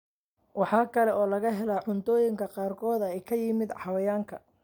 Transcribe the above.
Waxa kale oo laga helaa cuntooyinka qaarkood ee ka yimaadda xayawaanka.